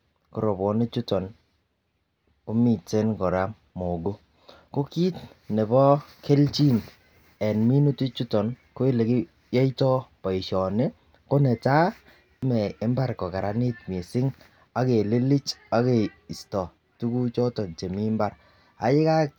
ko robwonik chuton komiten Koraa mogo. Ko kit nebo keljin en minutik chuton ko olekiyoito boishoni ko netai ketemen imbar kokaranit missing ak kelilich ak keiato tukuk choton che mii imbar, ak yekakia